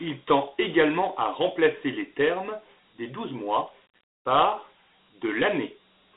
Il tend également à remplacer les termes « des douze mois » par « de l’année ».